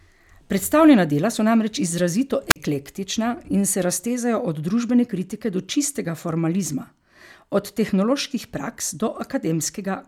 Predstavljena dela so namreč izrazito eklektična in se raztezajo od družbene kritike do čistega formalizma, od tehnoloških praks do akademskega